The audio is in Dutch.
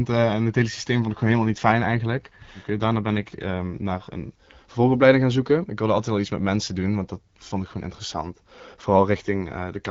en het hele systeem vond ik gewoon helemaal niet fijn eigenlijk. daarna ben ik ehm, naar een vervolgopleiding gaan zoeken. Ik wilde altijd wel iets met mensen doen, want dat vond ik gewoon interessant. Vooral richting eh, de